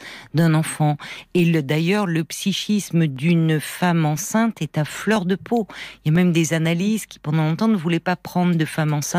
d'un enfant. Et d'ailleurs, le psychisme d'une femme enceinte est à fleur de peau. Il y a même des analyses qui pendant longtemps ne voulaient pas prendre de femme enceinte